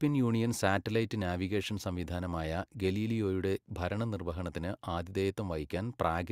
union satellite navigation സംവിധാനമായ ഗലീലിയോയുടെ ഭരണനിർവഹണത്തിന് ആതിഥേയത്വം വഹിക്കാൻ പ്രാഗിനെ